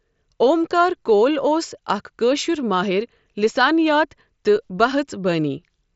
اومکار کول اوس اَکھ کٲشُر ماہر لسانیات تہٕ بہژبانی.